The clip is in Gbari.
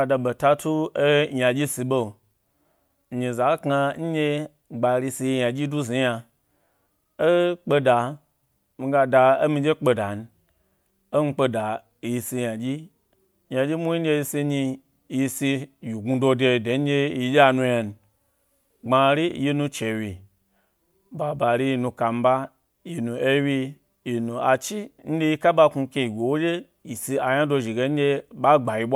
da ɓeta tu ẻ ynaɗyi si ɓ; nyize a kna nɗye-gbari si ynadyi du ‘zni yni yna ẻ kpeda miga da ẻ muɗye kpe do n ẻ mi kpeda yi si ynaɗyi, ynaɗyi muhni nɗye yi si nyi yi si yi gnudo de, de nɗye yi ɗye a nu ynan. Gbmari, yi nu chowyi babari yi nu kamba yi nu, ewyi yi nu edi nɗye yi ka ɓa knu ke yi go wo ɗye yi si ayna do zhi go nɗye ɓa gba yi